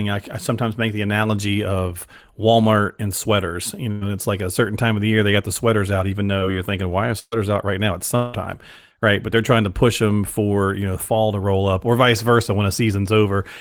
I, I sometimes make the analogy of Walmart and sweaters. You know, and it's like a certain time of the year they got the sweaters out, even though you're thinking, why are sweaters out right now? It's summertime right? But they're trying to push them for you know fall to roll up, or vice versa when a season's over,